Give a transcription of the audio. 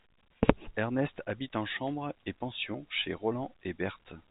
Ernest habite en chambre et pension chez Rolland & Berthe.